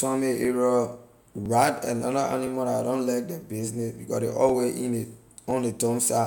swampy area rat another animal that I don’t like their business because ley always in ley on ley dump site